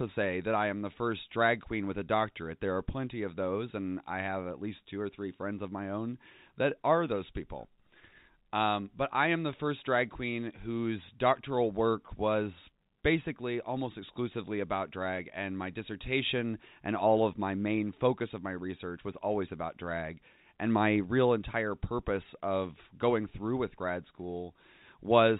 say that I am the first drag queen with a doctorate. There are plenty of those, and I have at least two or three friends of my own that are those people. Um, but I am the first drag queen whose doctoral work was basically almost exclusively about drag, and my dissertation and all of my main focus of my research was always about drag. And my real entire purpose of going through with grad school was